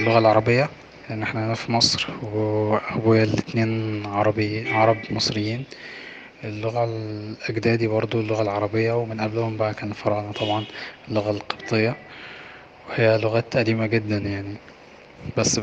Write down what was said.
العربية لأن احنا هنا في مصر وابويا الاتنين عربيين عرب مصريين اللغة لاجدادي برضو اللغة العربية ومن قبلهم كانو الفراعنة طبعا اللغة القبطية وهي لغات قديمه جدا بس